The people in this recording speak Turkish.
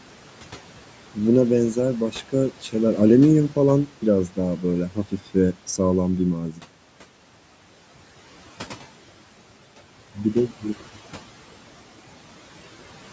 Buna benzer başka şeyler. Alüminyum falan biraz daha böyle hafif ve sağlam bir malzeme. Bir de